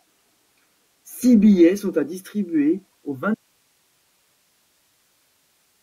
Six billets sont à distribuer aux vingt-sept qualifications.